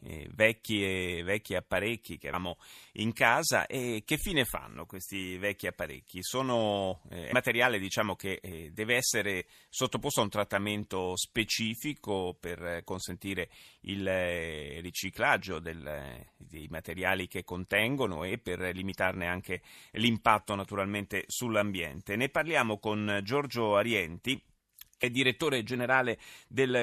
eh, vecchi, vecchi apparecchi che avevamo in casa e che fine fanno questi vecchi apparecchi? Sono, eh, è materiale diciamo, che eh, deve essere sottoposto a un trattamento specifico per eh, consentire il eh, riciclaggio del, eh, dei materiali che contengono e per limitarne anche l'impatto naturalmente sull'ambiente. Ne parliamo con Giorgio Arienti che è direttore generale del